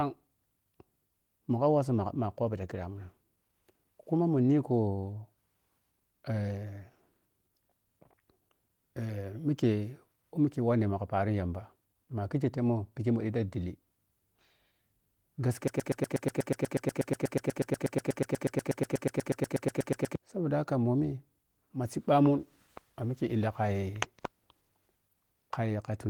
buag muta wasi ma ma kobiti kirramun kuma mu nikko eh eh mike mike watemuka paaro ni yamba kiji m u di ti ɗilli gaskiya sax haka momi ma siiba mum na miki illa kaye kai